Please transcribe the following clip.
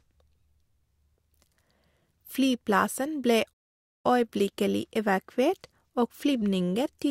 Flyplassen ble øyeblikkelig evakuert, og flyvninger